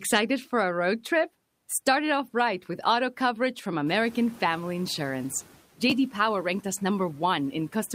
Excited for a road trip? Start it off right with auto coverage from American Family Insurance. JD Power ranked us number one in customer